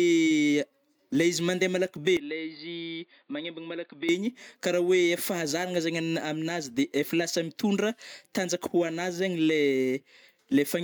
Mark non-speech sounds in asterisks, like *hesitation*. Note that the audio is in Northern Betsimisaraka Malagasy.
oe, *hesitation* le izy mandeha malaky be, lai izy magnembagna malaky be igny karaha oe ef'ahazaragna zegny amina-aminazy de efa lasa mitondra tanjaka ho anazy zegny lai, *hesitation* lai